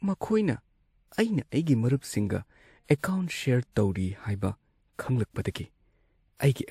ꯃꯈꯣꯏꯅ ꯑꯩꯅ ꯑꯩꯒꯤ ꯃꯔꯨꯞꯁꯤꯡꯒ ꯑꯦꯀꯥꯎꯟꯠ ꯁꯦꯌꯔ ꯇꯧꯔꯤ ꯍꯥꯏꯕ ꯈꯪꯂꯛꯄꯗꯒꯤ ꯑꯩꯒꯤ